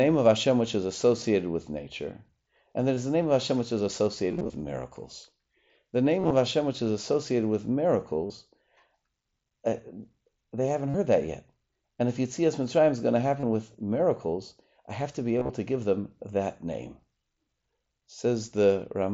name of Hashem which is associated with nature, and there's a name of Hashem which is associated with miracles. The name of Hashem which is associated with miracles, uh, they haven't heard that yet, And if Yitzias Mitzrayim is going to happen with miracles, I have to be able to give them that name. Says the